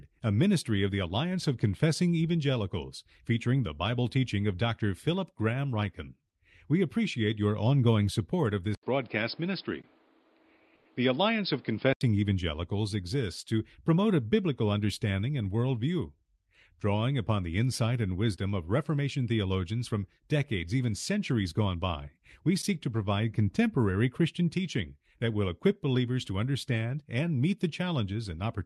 a ministry of the Alliance of Confessing Evangelicals, featuring the Bible teaching of Dr. Philip Graham Ryken. We appreciate your ongoing support of this broadcast ministry. The Alliance of Confessing Evangelicals exists to promote a biblical understanding and worldview. Drawing upon the insight and wisdom of Reformation theologians from decades, even centuries gone by, we seek to provide contemporary Christian teaching that will equip believers to understand and meet the challenges and